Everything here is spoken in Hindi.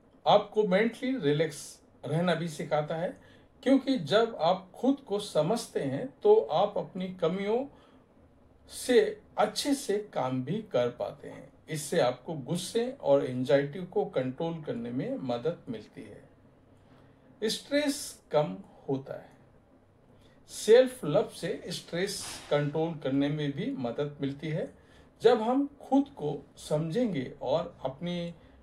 आपको मेंटली रिलैक्स रहना भी सिखाता है क्योंकि जब आप खुद को समझते हैं तो आप अपनी कमियों से अच्छे से काम भी कर पाते हैं इससे आपको गुस्से और एंजाइटी को कंट्रोल करने में मदद मिलती है स्ट्रेस कम होता है सेल्फ लव से स्ट्रेस कंट्रोल करने में भी मदद मिलती है जब हम खुद को समझेंगे और अपनी